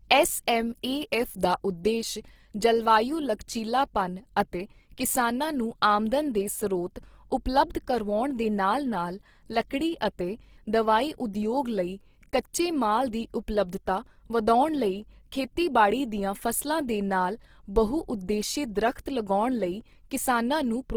S M A F ਦਾ ਉਦੇਸ਼ ਜਲਵਾਯੂ ਲਕਚੀਲਾਪਨ ਅਤੇ ਕਿਸਾਨਾਂ ਨੂੰ ਆਮਦਨ ਦੇ ਸਰੋਤ ਉਪਲੱਬਧ ਕਰਵਾਉਣ ਦੇ ਨਾਲ ਨਾਲ ਲੱਕੜੀ ਅਤੇ ਦਵਾਈ ਉਦਯੋਗ ਲਈ ਕੱਚੇ ਮਾਲ ਦੀ ਉਪਲੱਬਧਤਾ ਵਧਾਉਣ ਲਈ ਖੇਤੀਬਾੜੀ ਦੀਆਂ ਫ਼ਸਲਾਂ ਦੇ ਨਾਲ ਬਹੁ-ਉਦੇਸ਼ੀ ਦਰਖਤ ਲਗਾਉਣ ਲਈ ਕਿਸਾਨਾਂ ਨੂੰ